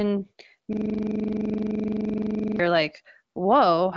in you're like, whoa,